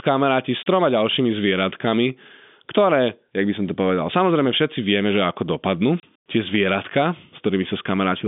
s kamaráti s troma ďalšími zvieratkami, ktoré, jak by som to povedal, samozrejme všetci vieme, že ako dopadnú tie zvieratka, s ktorými sa skamarátil